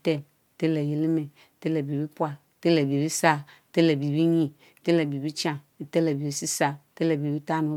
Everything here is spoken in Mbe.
Letel lebi ome, Letel lebi biepual, Letel lebi biesarr, Letel lebi bienyie, Letel lebi biechan, Letel lebi biesiesarr, Letel lebi biechsn